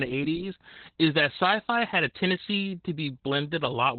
the 80s is that sci fi had a tendency to be blended a lot